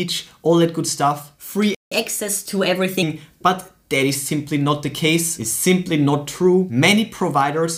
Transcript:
all that good stuff, free access to everything, but that is simply not the case, is simply not true. Many providers